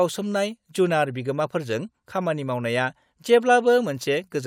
बावसोमनाय जुनार बिगोमाफोरजों खामानि मावनाया जेब्लाबो मोनसे